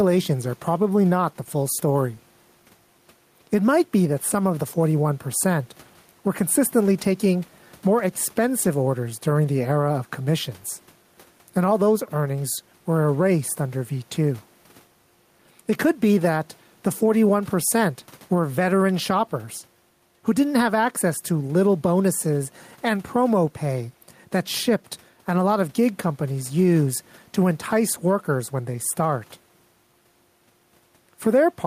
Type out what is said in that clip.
speculations are probably not the full story. It might be that some of the 41% were consistently taking more expensive orders during the era of commissions, and all those earnings were erased under V2. It could be that the 41% were veteran shoppers who didn't have access to little bonuses and promo pay that Shipt and a lot of gig companies use to entice workers when they start. For their